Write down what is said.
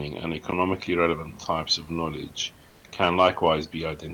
and economically relevant types of knowledge can likewise be